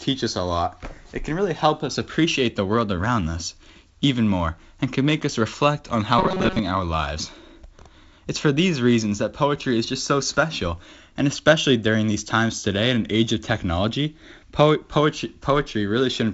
teach us a lot. It can really help us appreciate the world around us even more and can make us reflect on how we're living our lives. It's for these reasons that poetry is just so special and especially during these times today, in an age of technology, po- poetry, poetry really shouldn't